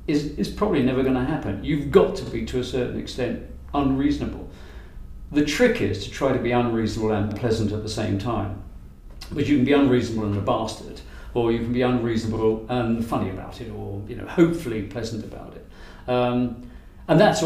Is is probably never going to happen. You've got to be to a certain extent unreasonable. The trick is to try to be unreasonable and pleasant at the same time. But you can be unreasonable and a bastard, or you can be unreasonable and funny about it, or you know, hopefully pleasant about it. Um, and that's